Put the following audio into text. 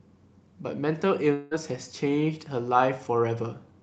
but mental illness has changed her life forever